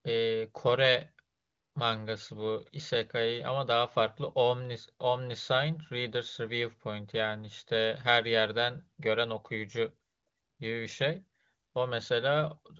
e, Kore mangası bu Isekai ama daha farklı Omnis, Omniscient Reader's Review Point yani işte her yerden gören okuyucu gibi bir şey. O mesela